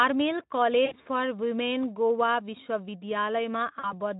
Carmel college for women Goa विश्वविद्यालयमा आबद्ध